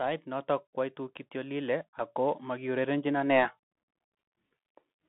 "Sait noto kwoitu kityo Lille ako makiurerenjino nea.